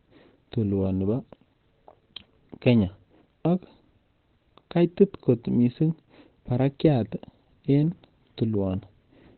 tulwonibo Kenya ak kaitit kot mising' barakyat en tulwoni